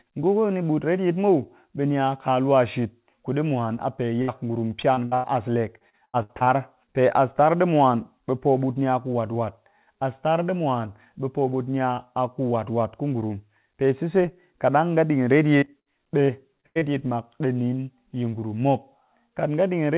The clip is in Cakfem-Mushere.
ngu ku ni ɗigin retyit muw ɓe ni a ka luwa shit, kuɗi mwan a pe yak ngurum piyan ka as lek, pe as tar ɗi mwan ɓe ɓut ni a ku wat wat, as tar ɗi mwan ɓe ɓut ni a ku wat wat ku ngurum. Pe sise, kat ɗang nga ɗigin retyit ɓe retyit mak ɗi nin yi ngurum. Kat nga ɗigin